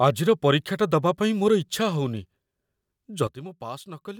ଆଜିର ପରୀକ୍ଷାଟା ଦବା ପାଇଁ ମୋର ଇଚ୍ଛା ହଉନି । ଯଦି ମୁଁ ପାସ୍ ନ କଲି?